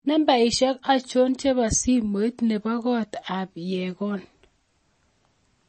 Nambaisyek achon chebo simoit nebo kot ab Yegon